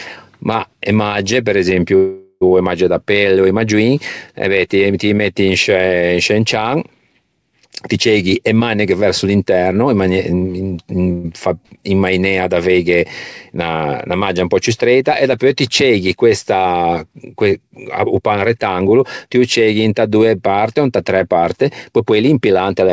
ma e magge pe esempio e magge da pelle ò i maggioin e ben ti î metti in sce un cian, ti ceighi e maneghe verso l'interno in mainea d'aveighe unna maggia un pö ciù streita e dapeu ti ceighi questa, o pâ un rettangolo, ti ô ceighi inta doe parte o inta træ parte pe poeilo impillâ